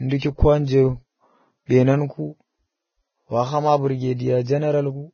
ndukikwa nje nuƙe wa kha ma brigedia general ku